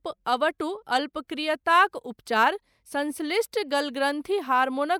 अवटु अल्पक्रियताक उपचार संश्लिष्ट गलग्रन्थि हार्मोनक